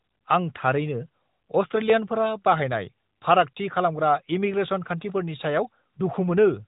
आं थारैनो अस्ट्रेलियानफोरा बाहायनाय फारागथि खालामग्रा इमीग्रेसन खान्थिफोरनि सायाव दुखु मोनो।